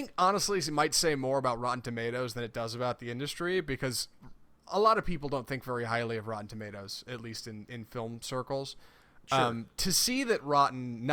honestly might say more about Rotten Tomatoes than it does about the industry because a lot of people don't think very highly of Rotten Tomatoes, at least in in film circles. Sure. Um, to see that Rotten